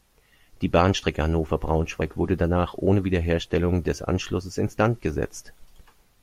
Die Bahnstrecke Hannover–Braunschweig wurde danach ohne Wiederherstellung des Anschlusses instand gesetzt.